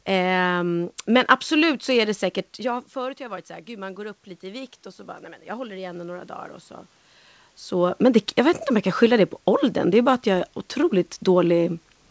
Ehm, men absolut så är det säkert, jag, förut har jag varit så här, gud man går upp lite i vikt och så bara, nej men jag håller igen några dagar och så. så men det, jag vet inte om jag kan skylla det på åldern, det är bara att jag är otroligt dålig